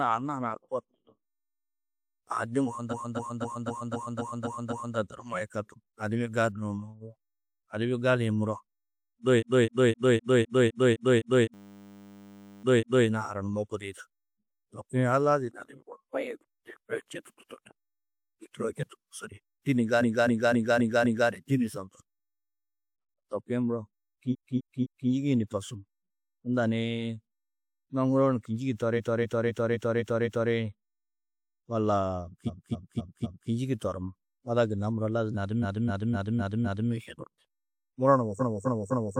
anna hunã ha lugobnjunno. Aã diŋuũ unda durumma yikallu adimmi gali nuũ Adibi gali-ĩ muro du yuna hananummo budi yida. To kuĩ a maîe četu, kôi turo ho çetu mosu ni, ndû ni gali, ndû ni zondu. To kuĩ muro kînjigi-ĩ ni tosu, unda niĩ noŋuroo ni kînjigi toriĩn wallaa kînjigi torummú, ada gunna ladu ni adimmi hi hiduũ ni, muro ni